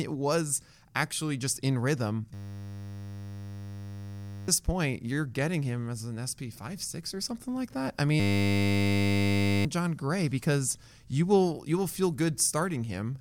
it was actually just in rhythm, this point, you're getting him as an SP five six or something like that. I mean, on Jon Gray because you will you will feel good starting him,